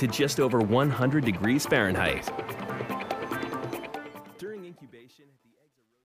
to just over 100 degrees Fahrenheit. During incubation, the eggs are